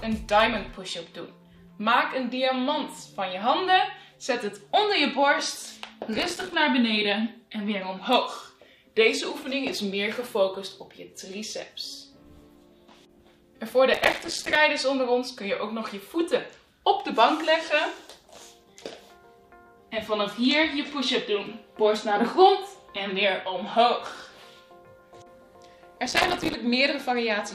een diamond push-up doen. Maak een diamant van je handen, zet het onder je borst, rustig naar beneden en weer omhoog. Deze oefening is meer gefocust op je triceps. En voor de echte strijders onder ons kun je ook nog je voeten op de bank leggen. En vanaf hier je push-up doen. Borst naar de grond en weer omhoog. Er zijn natuurlijk meerdere variaties